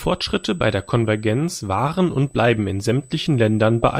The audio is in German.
Fortschritte bei der Konvergenz waren und bleiben in sämtlichen Ländern